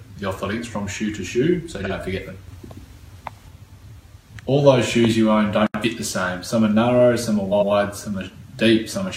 the orthotics from shoe to shoe so you don't forget them all those shoes you own don't fit the same. Some are narrow, some are wide, some are deep, some are